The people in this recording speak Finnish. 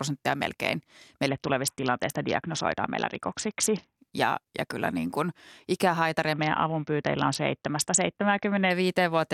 prosenttia melkein meille tulevista tilanteista diagnosoidaan meillä rikoksiksi ja, ja kyllä niin kuin ikähaitari meidän avunpyyteillä on 7-75 vuoteen